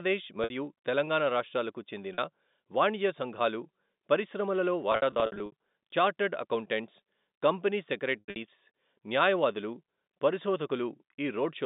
ప్రదేశ్ మరియు తెలంగాణ రాష్ట్రాలకు చెందిన వాణిజ్య సంఘాలు, పరిశ్రమలలో వాటాదారులు, ఛార్టర్డ్ అకౌంటెట్స్, కంపెనీ సెక్రెటరీస్, న్యాయవాదులు, పరిశోధకులు ఈ రోడ్